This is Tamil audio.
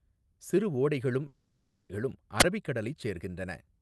சிறுஓடைகளும் வீழ்ச்சிகளும் அரபிக் கடலைச் சேர்க்கின்றன.